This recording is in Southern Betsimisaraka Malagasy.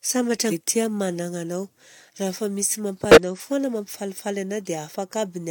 Sambatra angaity aho managna anao raha fa misy mampalahelo hainao fogna mampifalifaly anahy dia afaka aby ny